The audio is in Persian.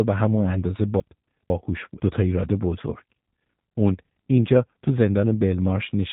و به همون اندازه باهوش بود دوتا ایراد بزرگ اون اینجا تو زندان بلمارش